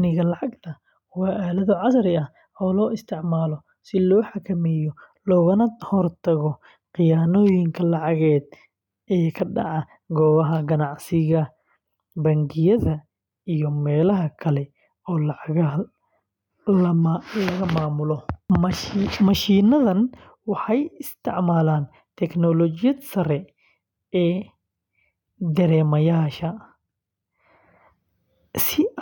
amniga lacagta waa aalado casri ah oo loo isticmaalo si loo xakameeyo loogana hortago khiyaanooyinka lacageed ee ka dhaca goobaha ganacsiga, bangiyada, iyo meelaha kale ee lacagaha la maamulo. Mashiinnadan waxay isticmaalaan teknoolojiyad sare sida dareemayaasha si